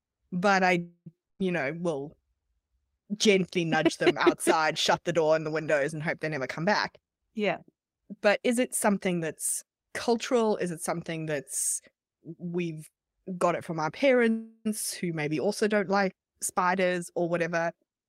But I, you know, will gently nudge them outside, shut the door and the windows and hope they never come back. Yeah. But is it something that's cultural? Is it something that's we've got it from our parents who maybe also don't like spiders or whatever?